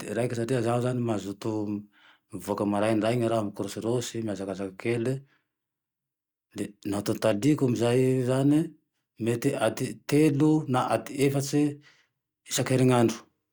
adiny raeke satria zaho zane mazoto mivoake maraindraigne raho mikorôsirôsy, miazakazaky kely, de naho tôtaiko amy zay zane mety ady telo na ady efatse isan-kerenandro